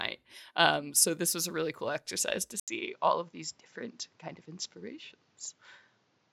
Um, so this was a really cool exercise to see all of these different kind of inspirations.